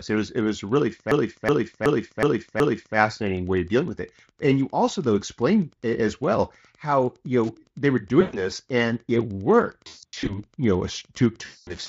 us. It was it was a really fascinating way of dealing with it. And you also though explained as well how you know they were doing this and it worked to you know to to